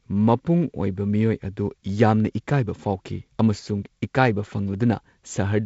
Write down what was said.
ꯃꯄꯨꯡ ꯑꯣꯏꯕ ꯃꯤꯑꯣꯢ ꯑꯗꯨ ꯌꯥꯝꯅ ꯏꯀꯥꯏꯕ ꯐꯥꯎꯈꯤ ꯑꯃꯁꯨꯡ ꯏꯀꯥꯏꯕ ꯐꯪꯂꯗꯨꯅ ꯁꯍꯔꯗ